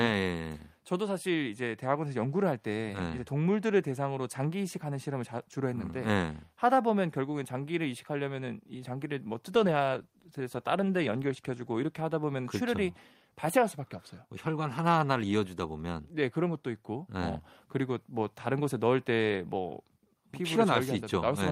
예, 예, 예. 저도 사실 이제 대학원에서 연구를 할때 예. 동물들을 대상으로 장기 이식하는 실험을 자, 주로 했는데 음, 예. 하다 보면 결국엔 장기를 이식하려면은 이 장기를 뭐 뜯어내야 돼서 다른데 연결시켜주고 이렇게 하다 보면 그렇죠. 출혈이 발생할 수밖에 없어요. 뭐 혈관 하나 하나를 이어주다 보면 네 그런 것도 있고 예. 어, 그리고 뭐 다른 곳에 넣을 때 뭐 피부가 나올 수 있죠. 나올 수밖에